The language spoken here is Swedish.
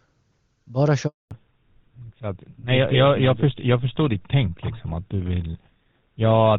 Bara köra. Exakt. Nej, jag, jag, jag, först, jag förstår ditt tänk liksom, att du vill... Ja,